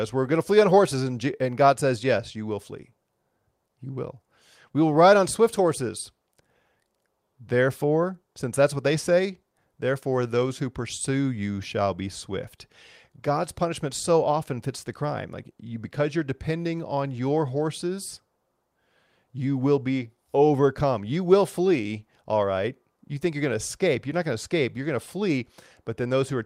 us. We're going to flee on horses. And, G- and God says, Yes, you will flee. You will. We will ride on swift horses. Therefore, since that's what they say, Therefore, those who pursue you shall be swift. God's punishment so often fits the crime. Like you, because you're depending on your horses, you will be overcome. You will flee. All right. You think you're going to escape. You're not going to escape. You're going to flee. But then those who are